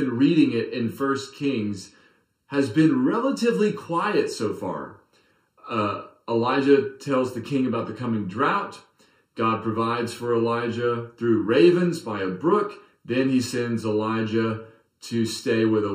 been reading it in first kings has been relatively quiet so far uh, elijah tells the king about the coming drought god provides for elijah through ravens by a brook then he sends elijah to stay with a